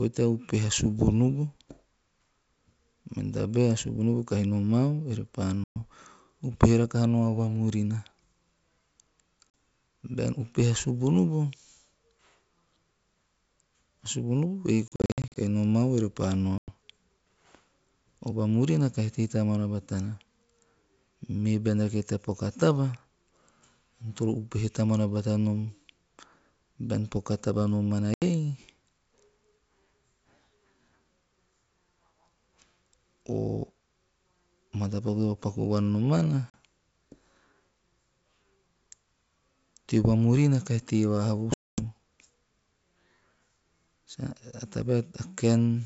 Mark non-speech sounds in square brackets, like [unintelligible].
goe tea upehe a subunubu, men tabae subunubu kahi nomau ore pa nao. Upehe rakaha nao a vamurina. Bean upehe a subunu, a subunubu ei koai kahi nomau ore pa nao. O vamurina kahi tei tamuana batana. Me bean nake tea paku a taba, ean toro upehe tamuana bata nom, bean paku a taba nomana iei o matapaku topa paku vuan nomana, teo vamurina kahi tei vavaha vo Sa [unintelligible]